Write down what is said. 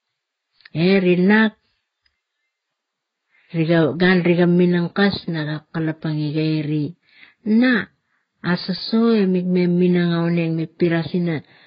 E rik nak riga gan riga minang, nak kalapang igei ri, nak asasaso e mik minang e mik piras ngeni ina